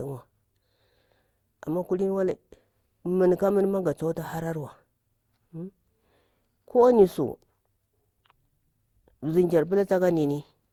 amma kuhiri wala man ka mini ka tsuktu harawa kowani su zimkyar ta pula taka nini